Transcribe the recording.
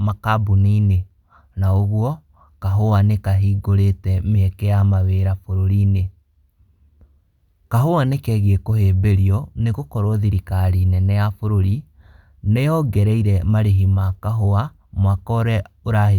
makambũninĩ, na ũguo, kahũa nĩkahingũrite mĩeke ya mawĩra bũrũrinĩ. Kahũa nĩkegiĩ kũhĩmbĩrio, nĩgũkrwo thirikari nene ya bũrũri, nĩyongereire marĩhi ma kahũa, mwaka ũrĩa